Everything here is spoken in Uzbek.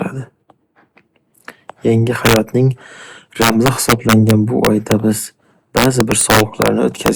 bo’ladi. Yangi hayotning ramzi hisoplangan bu oyda biz bazi bir sovuqlarni o’tkazgan